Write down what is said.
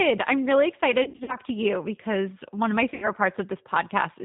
I'm really excited to talk to you because one of my favorite parts of this podcast